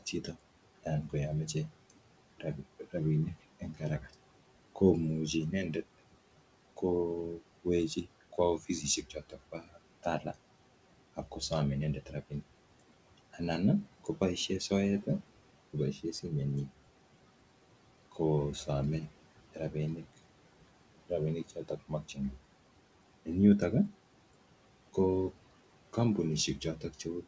chito, anan koyameche rabinik eng haraka, komuchi inendet kowechi kwoo ofisisiek chotok po Tala, apkosom inendet rabinik. Anan, koboisie soet koboisie simet nyii, kosome rabnik-rabinik chotok makchinkei. Eng yutok, ko kampunisiek chotok cheu Tala,